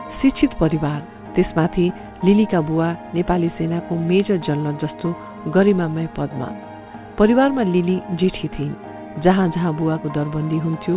शिक्षित परिवार त्यसमाथि लिलीका बुवा नेपाली सेनाको मेजर जनरल जस्तो गरिमामय पदमा परिवारमा लिली जेठी थिइन् जहाँ जहाँ बुवाको दरबन्दी हुन्थ्यो